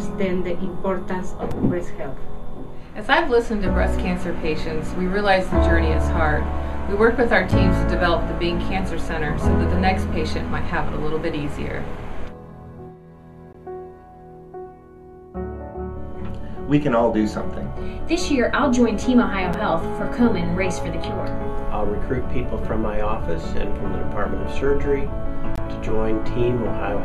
understand the importance of breast health. As I've listened to breast cancer patients, we realize the journey is hard. We work with our teams to develop the Bing Cancer Center so that the next patient might have it a little bit easier. We can all do something. This year, I'll join Team Ohio Health for Komen Race for the Cure. I'll recruit people from my office and from the Department of Surgery to join Team Ohio